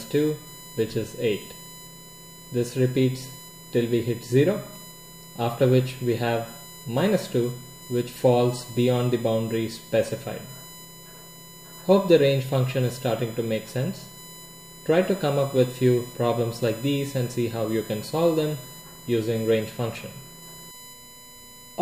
2 which is 8. This repeats till we hit 0 after which we have minus 2 which falls beyond the boundary specified. Hope the range function is starting to make sense. Try to come up with few problems like these and see how you can solve them using range function.